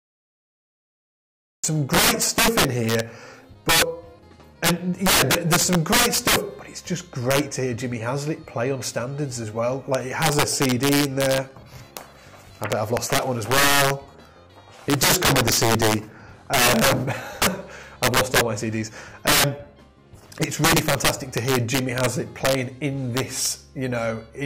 some great stuff in here, but, and yeah, there's some great stuff, it's just great to hear Jimmy Haslip play on standards as well. Like it has a CD in there. I bet I've lost that one as well. It does come with a CD. Um, I've lost all my CDs. Um, it's really fantastic to hear Jimmy Haslip playing in this, you know,